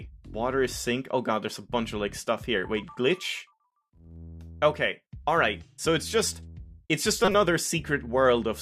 Water is sink. Oh god, there's a bunch of like stuff here. Wait, glitch? Okay, alright. So it's just it's just another secret world of